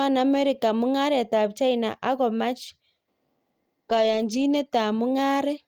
Amerika mung'aret ab China ak komach kayanchinetab mung'aret